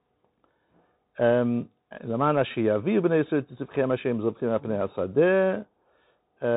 Um,